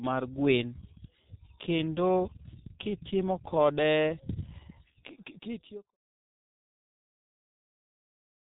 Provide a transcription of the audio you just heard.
mar gwen. Kendo kitiyo kod pesagini to